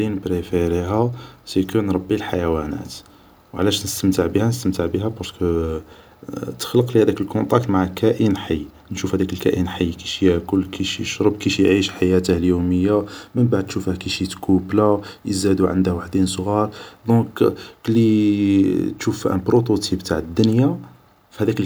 نبريفيريها سكو نربي الحيوانات وعلاش نستمتع بيها نستمتع بيها بارسكو تخلقلي هداك الكونتاكت مع كائن حي نشوف هداك الكائن حي كيش ياكل كيش يشرب كيش يعيش حياته اليومية منبعد تشوفه كيش يتكوبلا ينزادو عنده واحدين صغار دونك كلي تشوف ان بروتو تيب تاع الدنيا في هداك